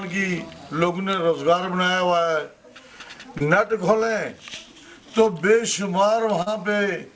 کی لوگوں نے روزگار بنایا ہوا ہے نیٹ کھولیں تو بے شمار وہاں پہ